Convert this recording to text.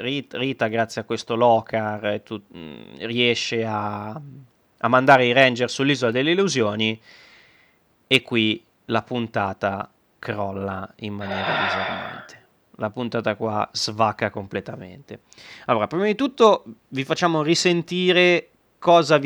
Rita, grazie a questo Locar, tu, mm, riesce a, a mandare i Ranger sull'isola delle illusioni e qui la puntata crolla in maniera disarmante. La puntata qua svacca completamente. Allora, prima di tutto vi facciamo risentire cosa